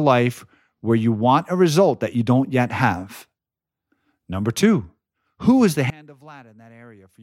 life where you want a result that you don't yet have? Number two, who is the hand of Vlad in that area for